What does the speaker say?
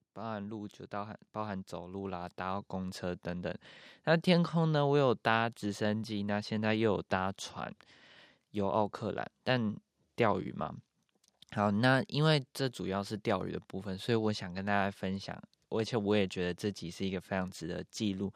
包含路就包含包含走路啦，搭公车等等。那天空呢，我有搭直升机，那现在又有搭船游奥克兰。但钓鱼嘛，好，那因为这主要是钓鱼的部分，所以我想跟大家分享。而且我也觉得这集是一个非常值得记录